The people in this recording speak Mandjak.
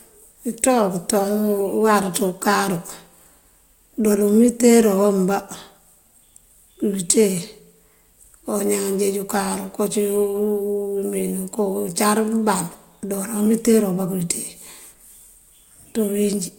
këţo këţo uwar ţí ukáaru këdooli umiteero ambá këite koñaan jeej ukáaru ukocí úu wí mëwín wí uko mëncar pëband këdoona umiteero bá kuwite ţí uwíin injí.